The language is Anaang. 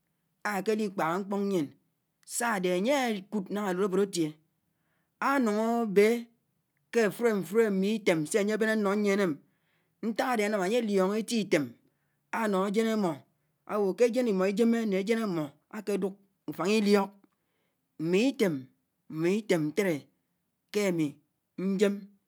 ákeli kpaha akpong ñyien sa-ade añye ákud ñañga alolobod átiè ánung abe ke afube afulo mme item se ányè abén ánò ñyien ñtak ádè anam anye alioñgo èti item ano akeduk afañg ibok mme item mme item ñtele ke àmi ñjen,